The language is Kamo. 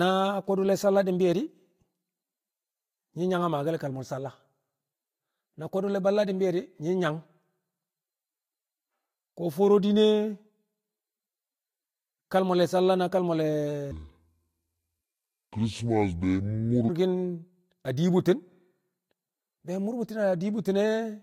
Na ko̱du̱ le̱ salla mbi̱yo̱ di̱ nyi̱ yang a maake̱l kalmo salla na ko̱du̱ le̱ balla di̱ mbi̱yo̱ di̱ nyi̱ yang ko̱ fo̱o̱ro̱ diine kalmo le̱ salla na kalmo le̱ christmas be murkin a di bu̱tti̱n be mur bu̱ti̱ a di bu̱tti̱n ne̱